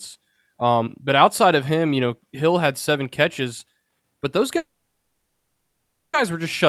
Um, but outside of him, you know, Hill had seven catches, but those guys were just shut